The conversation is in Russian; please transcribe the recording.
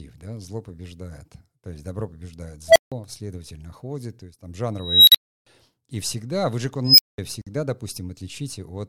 да, зло побеждает. То есть добро побеждает зло, следователь находит, то есть там жанровая И всегда, вы же Конан всегда, допустим, отличите от,